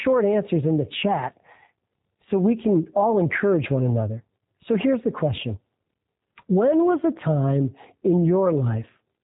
short answers in the chat so we can all encourage one another. So here's the question. When was a time in your life